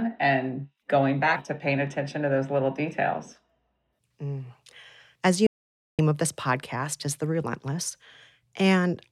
and going back to paying attention to those little details. Mm. As you name of this podcast is The Relentless. And